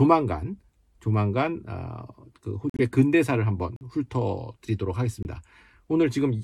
조만간 조만간 어, 그 호주의 근대사를 한번 훑어드리도록 하겠습니다. 오늘 지금